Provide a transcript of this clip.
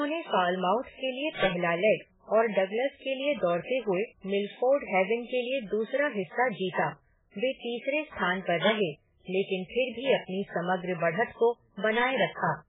Falmouth के लिए पहला लेग और डगलस के लिए दौड़ते हुए मिलफ़ोर्ड हैवन के लिए दूसरा हिस्सा जीता। वे तीसरे स्थान पर रहे, लेकिन फिर भी अपनी समग्र बढ़त को बनाए रखा।